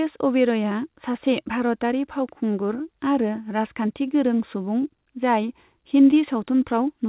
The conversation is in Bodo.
अ'बेरयआ सासे भारतारि फावखुंगुर आरो राजखान्थिगोरों सुबुं जाय हिन्दी सावथुनफ्राव